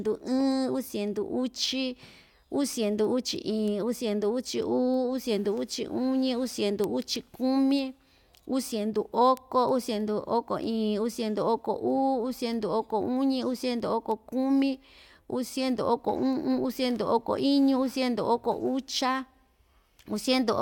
ɨɨn, uu siendu uchi, uu siendu uchi iin, uu siendu uchi uu, uu siendu uchi uñi, uu siendu uchi kumi, uu siendu oko, uu siendu oko iin, uu siendu oko uu, uu siendu oko uñi, uu siendu oko kumi, uu siendu oko u'un, uu siendu oko iñu, uu siendu oko ucha, uu siendu